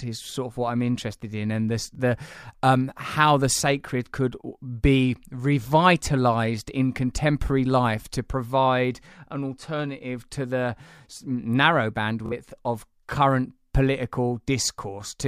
is sort of what I'm interested in, and this the um, how the sacred could be revitalized in contemporary life to provide an alternative to the narrow bandwidth of current political discourse, to